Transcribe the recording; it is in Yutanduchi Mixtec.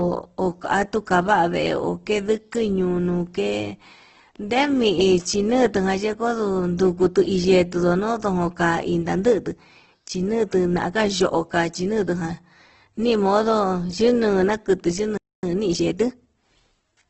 o atuu kava'a vee okidiki ñunu ke'e ndemi chiñutuján yekodon ndukutu hi yetuu ndono oka'a inandutu, chinutu yaka yoka chinutu ján nimodo xhinuna kutuu xhinani xhetuu.